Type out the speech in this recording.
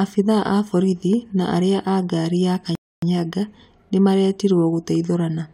Maabitha a borithi na arĩa a ngari ya kanyaga nĩmaretirwo gũteithũrana.